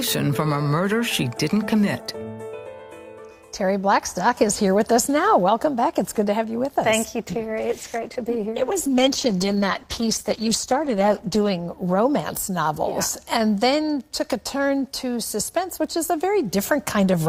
from a murder she didn't commit. Terri Blackstock is here with us now. Welcome back. It's good to have you with us. Thank you, Terry. It's great to be here. It was mentioned in that piece that you started out doing romance novels yeah. and then took a turn to suspense, which is a very different kind of